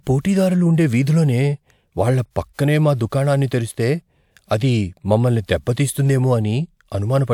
పోటీదారులు ఉండే వీధిలోనే వాళ్ళ పక్కనే మా దుకాణాన్ని తెరిస్తే, అది మమ్మల్ని దేబ్బతీస్తుందేమో అని అనుమానపడ్డాను.